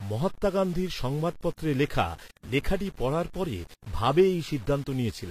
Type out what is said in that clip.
মহাত্মা গান্ধীর সংবাদপত্রে লেখা, লেখাটি পড়ার পরে ভাবে এই সিদ্ধান্ত নিয়েছিলেন।